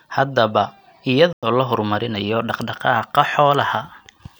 Haddaba, iyadoo la horumarinayo dhaq-dhaqaaqa xoolaha.